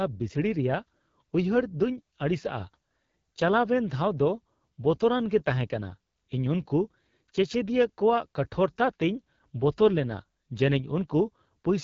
ᱵᱤᱥᱲᱤ ᱨᱮᱭᱟᱜ ᱩᱭᱦᱟᱹᱨ ᱫᱚᱧ ᱟᱹᱲᱤᱥᱟᱜᱼᱟ, ᱪᱟᱞᱟᱣᱮᱱ ᱫᱷᱟᱣ ᱫᱚ ᱵᱚᱛᱚᱨᱟᱱ ᱜᱮ ᱛᱟᱦᱮᱸᱠᱟᱱᱟ ᱾ ᱤᱧ ᱩᱱᱠᱩ ᱪᱮᱪᱮᱫ ᱠᱚᱣᱟᱜ ᱠᱚᱴᱷᱳᱨᱛᱟ ᱛᱮᱧ ᱵᱚᱛᱚᱨ ᱞᱮᱱᱟ ᱡᱟᱹᱱᱤᱡ ᱩᱱᱠᱩ ᱯᱩᱭᱭᱥᱟᱹ